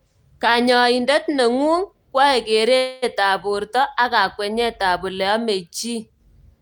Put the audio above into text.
Kanyoindet neng'ung kwae keret ab borto ak kakwenyet ab oleamei chi.